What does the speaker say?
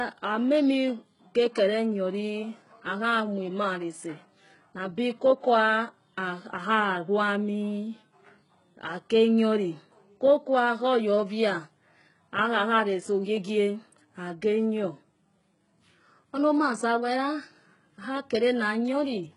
amqmige kele knhew li akhamuamalese. nabi kokua agona ruanii age knhew li kokua oya obinio. ayoho leso oghe gwa age. kndew. ono. omiasaghuo ca akuakele na knhaoli